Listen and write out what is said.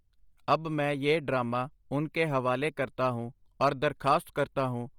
ਅਬ ਮੈਂ ਯਿਹ ਡਰਾਮਾ ਉਨ ਕੇ ਹਵਾਲੇ ਕਰਤਾ ਹੂੰ, ਔਰ ਦਰਖਾਸਤ ਕਰਤਾ ਹੂੰ